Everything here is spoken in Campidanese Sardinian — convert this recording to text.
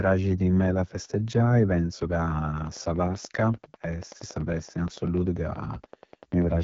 prascidi meda festeggiai, penzu ca sa Pasca esti sa festa in assoludu ca mi prasci